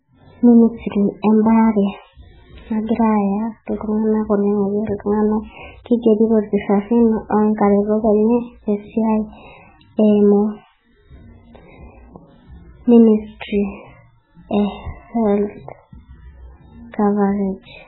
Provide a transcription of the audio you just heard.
Minisiri embaare nagira Aya iltung'anak oleng' ake iltung'anak, keigerito ilkitarrin ong'aretok enye te siai eimu minisiri e health coverage